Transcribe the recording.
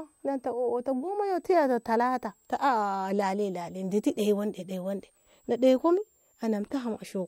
nata oh oh na gomma yau tilata ta aa aa lale lale ɗai wanɗde ɗai wanɗai na ɗekami na ɗeka ham aseko